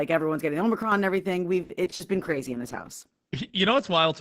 like everyone's getting Omicron and everything. We've it's just been crazy in this house. You know, it's wild to